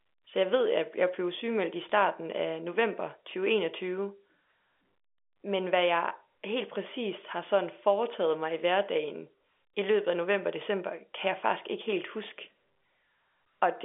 Så jeg ved, at jeg blev sygemeldt i starten af november 2021. Men hvad jeg helt præcist har sådan foretaget mig i hverdagen, i løbet af november og december, kan jeg faktisk ikke helt huske. Og